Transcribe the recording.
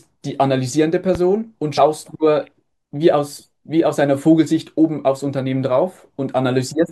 die analysierende Person und schaust nur wie aus, wie aus einer Vogelsicht oben aufs Unternehmen drauf und analysierst